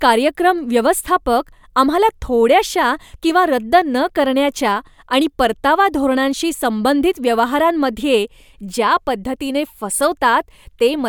कार्यक्रम व्यवस्थापक आम्हाला थोड्याशा किंवा रद्द न करण्याच्या आणि परतावा धोरणांशी संबंधित व्यवहारांमध्ये ज्या पद्धतीने फसवतात ते